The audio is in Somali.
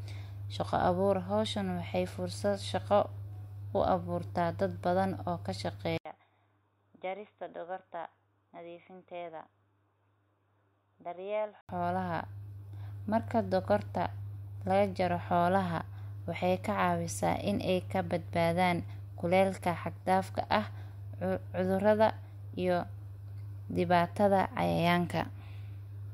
ah ee ay leedahay.